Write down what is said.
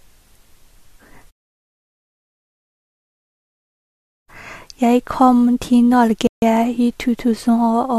Jeg kom til Norge i to tusen og